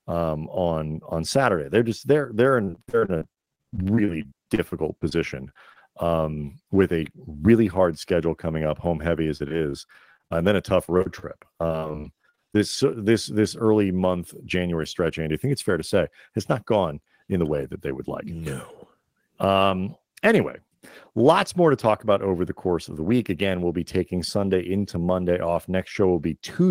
um, on on Saturday. They're just they're they're in they're in a really difficult position um, with a really hard schedule coming up, home heavy as it is, uh, and then a tough road trip. Um, this this this early month January stretch, Andy, I think it's fair to say it's not gone in the way that they would like. No. Um, anyway, Lots more to talk about over the course of the week. Again, we'll be taking Sunday into Monday off. Next show will be